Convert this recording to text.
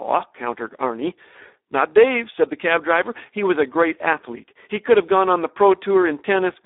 flaw, countered Arnie. Not Dave, said the cab driver. He was a great athlete. He could have gone on the pro tour in tennis,